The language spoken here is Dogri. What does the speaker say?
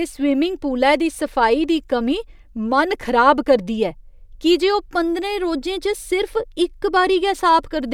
स्विंमिंग पूलै दी सफाई दी कमी मन खराब करदी ऐ की जे ओह् पंदरें रोजें च सिर्फ इक बारी गै साफ करदे